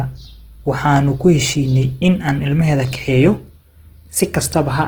waxa aanu ku heshiinay in aan ilmaheeda kaxeeyo, si kastaba ha